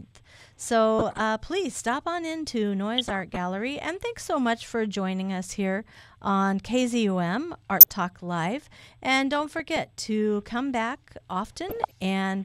So uh, please stop on into Noyes Art Gallery and thanks so much for joining us here on KZUM Art Talk Live. And don't forget to come back often and